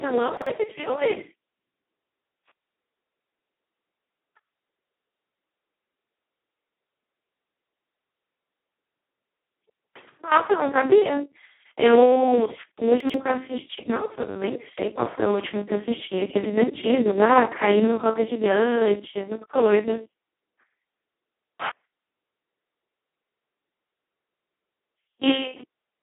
ainda lança esses filmes? Nossa, eu não sabia. Eu, o último que eu assisti, nossa, eu nem sei qual foi o último que eu assisti, aqueles antigos, ah, caí no Roda Gigante, essas coisas. E,